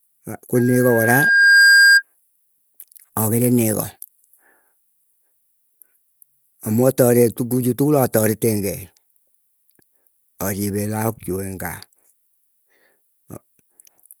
ko nego kora akere nego. Amuu atere tuguchu tukul ataretenkei aripee laak chuu eng gaa.